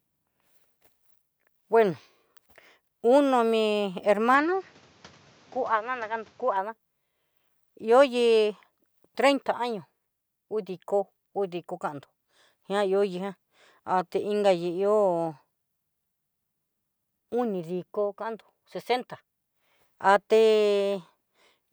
Bueno uno mi hermano, kuana nakando kuana ihó hí treinta año udiko udiko kando ña ihó nigan até inga ni ihó unidiko kando sesenta, até